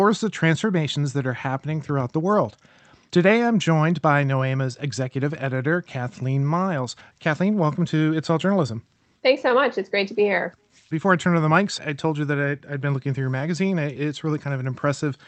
the transformations that are happening throughout the world. Today I'm joined by Noema's executive editor, Kathleen Miles. Kathleen, welcome to It's All Journalism. Thanks so much. It's great to be here. Before I turn to the mics, I told you that i had been looking through your magazine. It's really kind of an impressive